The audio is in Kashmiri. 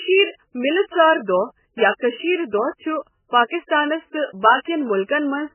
کٔشیٖر مِلہٕ ژار دۄہ یا کٔشیٖر دۄہ چھُ پاکستانس تہٕ باقؠن مُلکَن مَنٛز